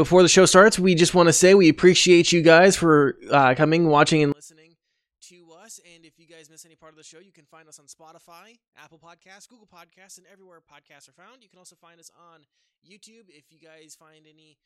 before the show starts, we just want to say we appreciate you guys for uh, coming, watching, and listening to us. And if you guys miss any part of the show, you can find us on Spotify, Apple Podcasts, Google Podcasts, and everywhere podcasts are found. You can also find us on YouTube. If you guys find any